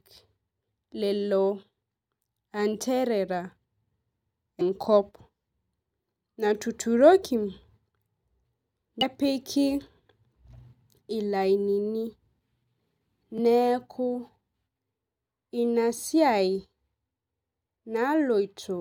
ilanterera enkop natururiki ilainini neeku ina siai naloito